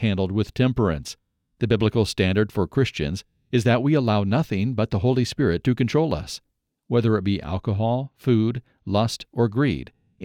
handled with temperance. The biblical standard for Christians is that we allow nothing but the Holy Spirit to control us, whether it be alcohol, food, lust, or greed.